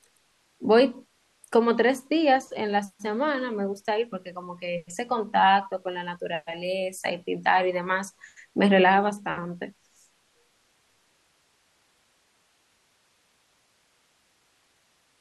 voy como tres días en la semana, me gusta ir porque como que ese contacto con la naturaleza y pintar y demás me relaja bastante.